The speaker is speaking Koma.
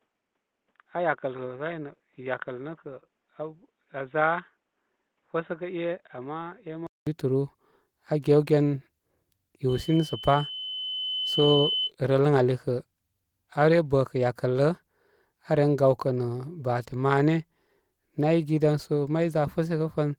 aa yakal aa za bəsəgə e' ama e' mabu yūturu aa gewgen iwsini sə pa' so rələ ali kə aa re bəkə yakələ aa ren gawkə nə' baate maanə nay gə gi dan sə may za, fəsəgəfən